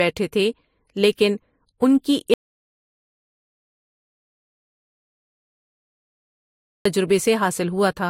بیٹھے تھے لیکن ان کی تجربے سے حاصل ہوا تھا ۔